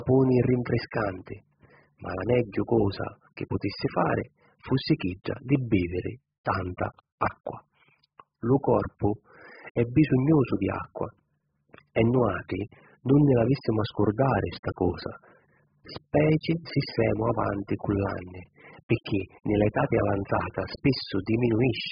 sapuni rinfriscanti, ma la megghiu cosa chi putissi fari fussi chidda di bìviri tanta acqua. Lu corpu è bisugnusu di acqua e nuàutri nun nni l'avìssimu a scurdari sta cosa, speci si semu avanti cu l'anni picchì nni l'etati avanzata spissu diminuisci